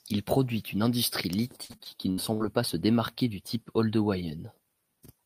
Il produit une industrie lithique qui ne semble pas se démarquer du type oldowayen.